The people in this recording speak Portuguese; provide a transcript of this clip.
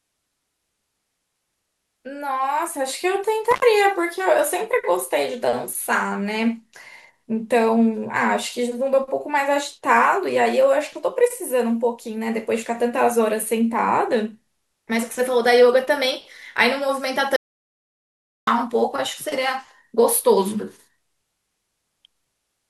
Nossa, acho que eu tentaria, porque eu, eu sempre gostei de dançar, né? Então, ah, acho que zumba é um pouco mais agitado, e aí eu acho que eu tô precisando um pouquinho, né? Depois de ficar tantas horas sentada. Mas o que você falou da yoga também, aí não movimenta tanto, um pouco, acho que seria gostoso.